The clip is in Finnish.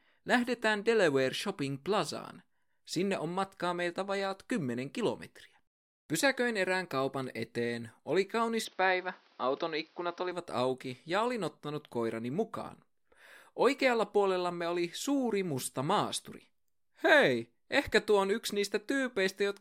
lähdetään Delaware Shopping Plazaan. Sinne on matkaa meiltä vajaat 10 kilometriä. Pysäköin erään kaupan eteen, oli kaunis päivä, Auton ikkunat olivat auki ja olin ottanut koirani mukaan. Oikealla puolellamme oli suuri musta maasturi. Hei, ehkä tuo on yksi niistä tyypeistä, jotka